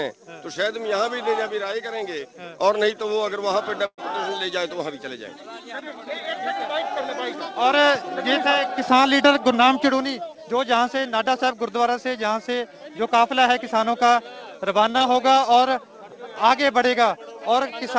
तो शायद हम यहाँ भी ले जाए राय करेंगे हाँ। और नहीं तो वो अगर वहाँ पर डेपुटेशन ले जाए तो वहाँ भी चले जाए और ये थे किसान लीडर गुरनाम चिड़ूनी जो जहाँ से नाडा साहब गुरुद्वारा से जहाँ से जो काफिला है किसानों का रवाना होगा और आगे बढ़ेगा और